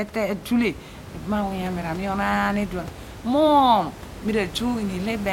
teeny dule ibamanmuny ai rami ohaani iduon mum mi ra zu ghi ilo